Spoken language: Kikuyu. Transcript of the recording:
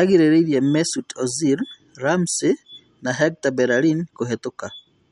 Nĩagirĩrĩirie Mesut Ozil, Ramnsey na Hector Bellerin kũhetũka